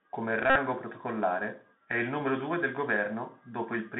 Come rango protocollare, è il numero due del governo dopo il Primo